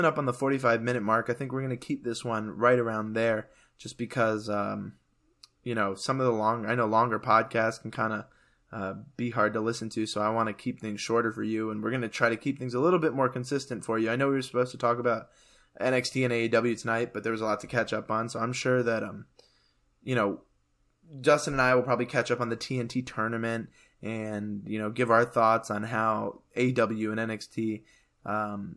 up on the 45 minute mark, I think we're going to keep this one right around there just because, um, you know, some of the long, I know longer podcasts can kind of uh, be hard to listen to. So I want to keep things shorter for you. And we're going to try to keep things a little bit more consistent for you. I know we were supposed to talk about NXT and AEW tonight, but there was a lot to catch up on. So I'm sure that, um, you know, Dustin and I will probably catch up on the TNT tournament and you know give our thoughts on how AEW and NXT um,